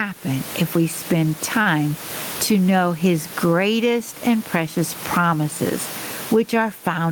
happen if we spend time to know His greatest and precious promises, which are found